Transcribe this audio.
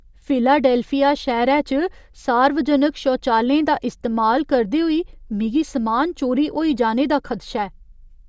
Philadelphia शैह्‌रे च सार्वजनक शौचालयें दा इस्तेमाल करदे होई मिगी समान चोरी होई जाने दा खदशा ऐ।